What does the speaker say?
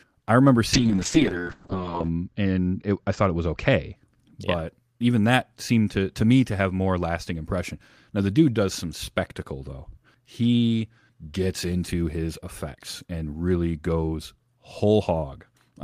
I remember seeing in the theater, um, and it, I thought it was okay, yeah. but even that seemed to to me to have more lasting impression. Now the dude does some spectacle though. He gets into his effects and really goes whole hog.